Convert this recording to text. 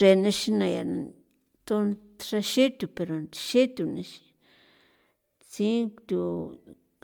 thurenexin ni nge tuxrexin tho pero xe tho tsin tho